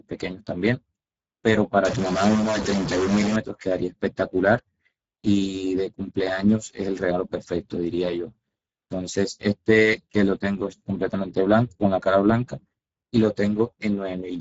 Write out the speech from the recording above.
pequeños también. Pero para tu mamá uno de 31 milímetros quedaría espectacular y de cumpleaños es el regalo perfecto, diría yo. Entonces, este que lo tengo es completamente blanco, con la cara blanca, y lo tengo en nueve mil